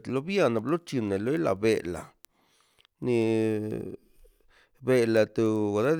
lobianaꞌ blutune le bela ni bela to aga